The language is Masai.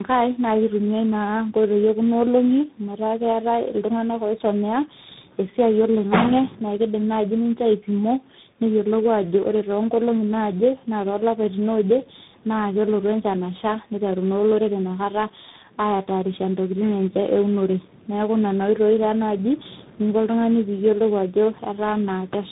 tenkae naa keitumiyai naa nkoitoi ekuna olong'i metaa keatae iltunganak oisumea esiai eloing'eng'e naa keidim naaji ninche aipimo, neyiolou aajo ore too nkolong'i naaje ana too ilapatin looje naa kelotu enchan asha, neiteru naa ilorere inakata aitaraisha intokitin enche eunore. Naaku ne oitoi taa naaji inko oltungani piiyolou ajo etaa naa kesha.